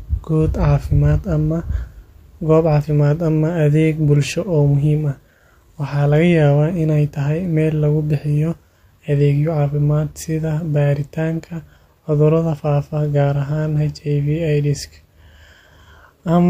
goob caafimaad ama adeeg bulsho oo muhiim ah. Waxaa laga yaabaa inay tahay meel lagu bixiyo adeegyo caafimaad sida baaritaanka cudurrada faafa, gaar ahaan HIV/AIDS, ama